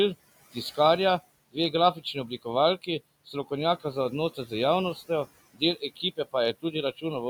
tiskarja, dve grafični oblikovalki, strokovnjaka za odnose z javnostjo, del ekipe pa je tudi računovodja.